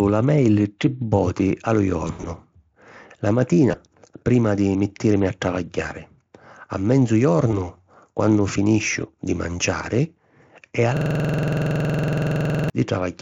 la e-mail tri voti a lu jornu. La matina prima di mittìrimi a travagghiari, a menzu jornu quannu finisciu di manciari e a la di travagghiari.